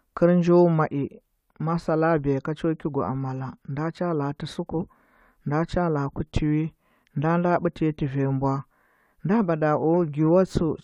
kɚl njo mai, ma sala biya kacho ki gwa amala nda cha la tɚ suku, nda cha la ku timai, nda bada o giwa tsu